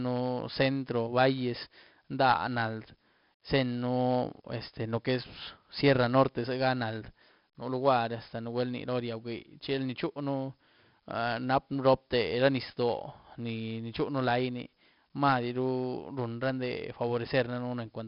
tenyën centro valles, ndáh náhl, zenyën este lo que es sierra norte ziega nálh, nú luguary hasta nugwel rníraba ryiab giíei, che al ni chunú nap'ën ropte nizdoóh ni-ni chunú laini madiru run ra ndé ofrecer danën en cuando